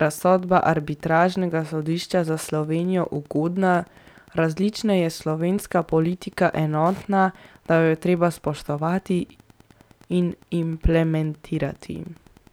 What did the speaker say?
razsodba arbitražnega sodišča za Slovenijo ugodna, različne, je slovenska politika enotna, da jo je treba spoštovati in implementirati.